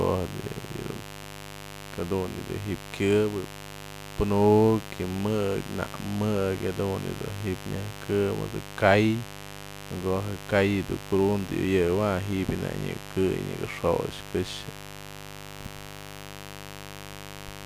ko'o bi'i dun jadun ji'iby kyëbë plunëk yë mëky na'amëky jadun yë dun ji'iby myaj këwëd mëdë ka'ay në ko'o je ka'ay dun krundë yoyëwany ji'iby na'ak nyaka kë'ëy xo'ox këxë.